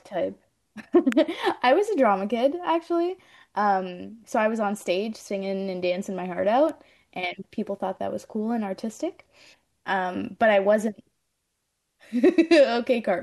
type. I was a drama kid actually. Um, so I was on stage singing and dancing my heart out, and people thought that was cool and artistic. Um, but I wasn't Okay,